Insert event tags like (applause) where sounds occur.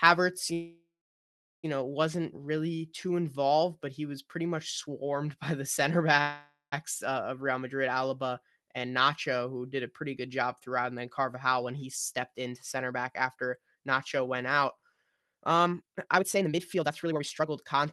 Havertz, you know, wasn't really too involved, but he was pretty much swarmed (laughs) by the center backs uh, of Real Madrid, Alaba and Nacho, who did a pretty good job throughout, and then Carvajal when he stepped into center back after Nacho went out. Um, uh, I would say in the midfield, that's really where we struggled. Kanté